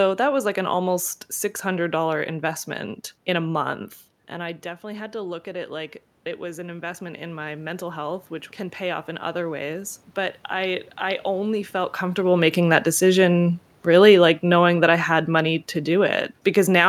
that was like an almost $600 investment in a month. And I definitely had to look at it like it was an investment in my mental health which can pay off in other ways but i i only felt comfortable making that decision really like knowing that I had money to do it. Because now